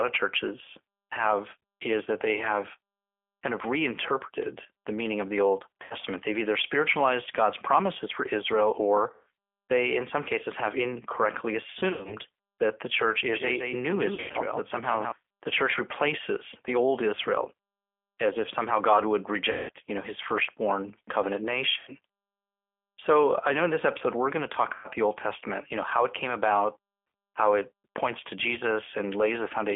of churches have is that they have kind of reinterpreted the meaning of the Old Testament. They've either spiritualized God's promises for Israel or they, in some cases, have incorrectly assumed that the church is a new Israel, that somehow the church replaces the old Israel as if somehow God would reject, you know, his firstborn covenant nation. So I know in this episode we're going to talk the Old Testament, you know, how it came about, how it points to Jesus and lays a foundation